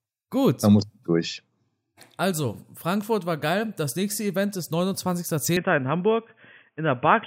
Gut. Da muss ich durch. Also, Frankfurt war geil. Das nächste Event ist 29.10. in Hamburg in der Barclays